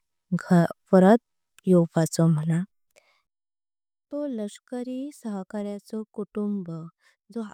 जातलो म्हणान तो लष्करी सहकार्याचो। कुटुंब जो